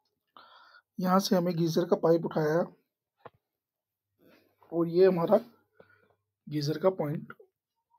यहाँ से हमें गीज़र का पाइप उठाया और ये हमारा गीज़र का पॉइंट